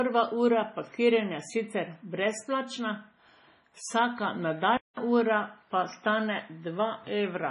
prva ura parkiranja sicer brezplačna, vsaka nadaljnja ura pa stane dva evra.